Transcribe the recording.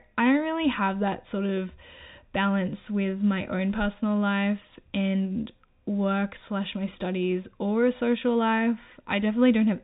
I don't really have that sort of balance with my own personal life and work slash my studies or a social life. I definitely don't have